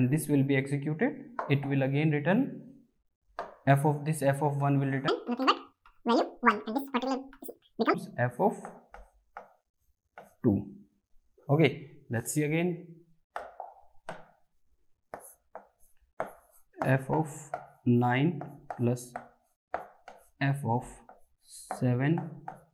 this will be executed it will again return f of this f of 1 will return nothing but value 1 and this particular becomes f of 2 okay let's see again f of 9 plus f of 7